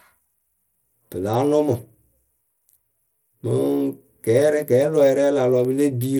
Pɨ láa nʊmʊ Mɨŋ kɛɛrɛ kɛɛlɔyǝ rɛ la lɔ pɨle biirǝ.